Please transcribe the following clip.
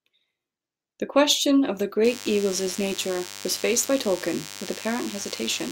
The question of the Great Eagles' nature was faced by Tolkien with apparent hesitation.